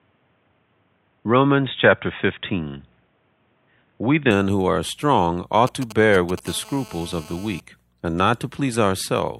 Romans chapter 15. We then who are strong ought to bear with the scruples of the weak, and not to please ourselves.